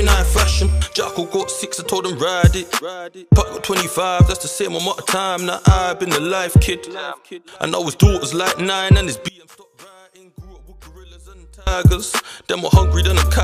I ain't fashion. Jackal got six, I told him ride it. Pack got 25, that's the same amount of time, now I've been a life kid. And I his daughters like nine, and his BM stopped writing. Grew up with gorillas and tigers. Them were hungry, then the caps